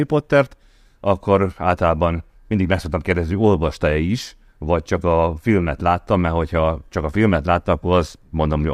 Pottert, akkor általában mindig meg szoktam kérdezni, olvasta-e is, vagy csak a filmet láttam, mert hogyha csak a filmet láttam, akkor az mondom, hogy